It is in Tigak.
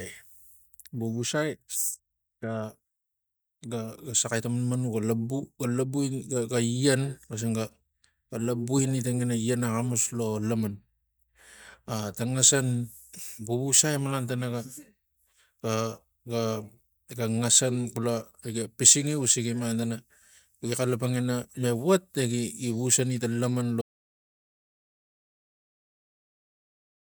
vuvusai ga- ga- ga saxai tang manmanux ga labu ga labu ega ian xasa ga labu ina tangina lanaxamus lo laman ah tang ngasan vuvusai malan tana ga- ga- ga ngasan kula riga pising usigi malan tana gi xalapang ina mavuat egi gi visani tang laman